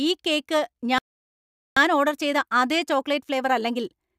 ഈ കേക്ക് ഞാൻ ഓർഡർ ചെയ്ത അതേ ചോക്ലേറ്റ് ഫ്ലേവർ അല്ലെങ്കിൽ,